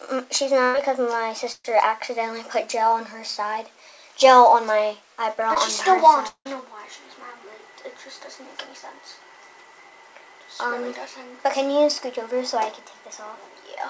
she's mad because my sister accidentally put gel on her side, gel on my eyebrow. But she still wants. don't know why she's mad. But it just doesn't make any sense. Um, really but can you scooch over so I can take this off? video.